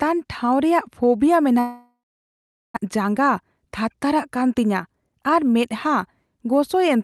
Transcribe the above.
ᱴᱷᱟᱶ ᱨᱮᱭᱟᱜ ᱯᱷᱳᱵᱤᱭᱟ ᱢᱮᱱᱟᱜ ᱡᱟᱸᱜᱟ ᱛᱷᱟᱨᱛᱷᱟᱨᱟᱜ ᱠᱟᱱ ᱛᱤᱧᱟᱹ ᱟᱨ ᱢᱮᱸᱫᱦᱟ ᱜᱚᱥᱚᱭᱮᱱ